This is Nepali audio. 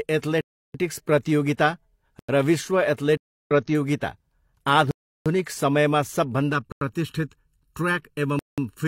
एथलेटिक्स प्रतियोगिता र विश्व एथलेटिक्स प्रतियोगिता आधुनिक समयमा सबभन्दा प्रतिष्ठित ट्रयाक एवं फिल्ड प्रतियोगिताहरू